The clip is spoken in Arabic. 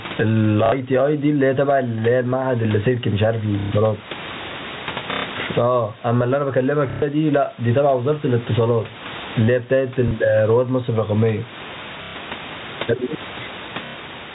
الاي تي اي دي اللي هي تبع اللي هي المعهد اللاسلكي مش عارف الاتصالات اه اما اللي انا بكلمك فيها دي لا دي تبع وزاره الاتصالات اللي هي بتاعت ال- رواد مصر الرقميه